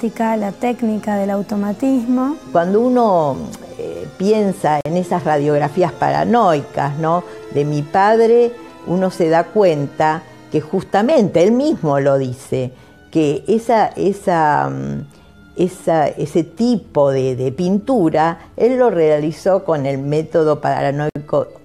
práctica la técnica del automatismo. Cuando uno eh, piensa en esas radiografías paranoicas de mi padre, uno se da cuenta que justamente él mismo lo dice, que esa, esa, mm, ese tipo de, pintura él lo realizó con el método paranoico